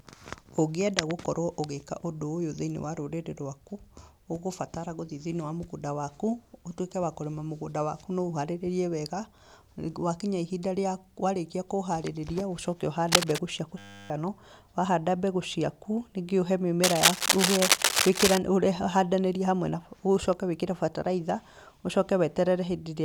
Ũngĩenda gũkorwo ũgĩka ũndũ ũyũ thĩiniĩ wa rũrĩrĩ rwaku ũgũbatara gũthiĩ thĩiniĩ wa mũgũnda waku ũtuĩke wa kũrĩma mũgũnda waku na ũharĩrĩrie wega. Warĩkia kũũharĩrĩria ũcoke ũhande mbegũ ciaku ngano, wahanda mbegũ ciaku, rĩngĩ ũhũre mĩmera , uhandanĩrie, ũcoke wĩkĩre bataraitha ũcoke wĩterere hĩndĩ